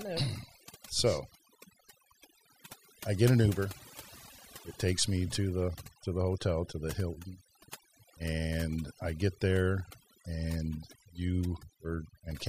know. So I get an Uber it takes me to the to the hotel to the Hilton, and I get there, and you or and